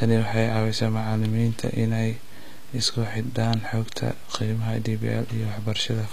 Tani waxay ka caawisaa macallimiinta inay isku xidhaan xogta qiimaynta DPL iyo waxbarashada